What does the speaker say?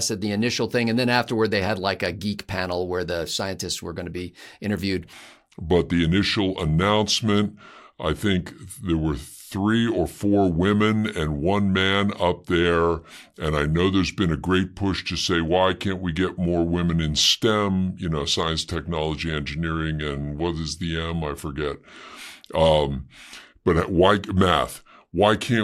at the initial thing, and then afterward they had like a geek panel where the scientists were going to be interviewed. But the initial announcement, I think there were three or four women and one man up there. And I know there's been a great push to say, why can't we get more women in STEM, you know, science, technology, engineering, and what is the M? I forget. Um, but why math? Why can't